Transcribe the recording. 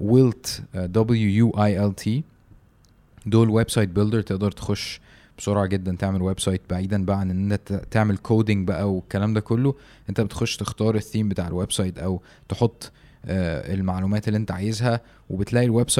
فويلت دبليو يو اي ال تي دول ويب سايت بيلدر تقدر تخش بسرعه جدا تعمل ويب سايت بعيدا بقى عن ان انت تعمل كودينج بقى والكلام ده كله انت بتخش تختار الثيم بتاع الويب سايت او تحط آه، المعلومات اللي انت عايزها وبتلاقي الويب